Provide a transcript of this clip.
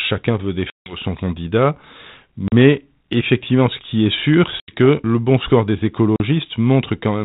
chacun veut défendre son candidat. Mais effectivement, ce qui est sûr, c'est que le bon score des écologistes montre quand